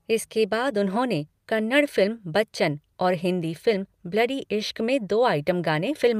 इसके बाद उन्होंने कन्नड़ फिल्म 'बच्चन' और हिंदी फिल्म 'ब्लडी इश्क' में दो आइटम गाने